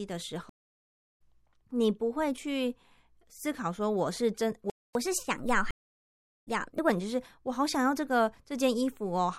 的时候，你不会去思考说，我是真我是想要还要。如果你就是我好想要这个这件衣服哦，好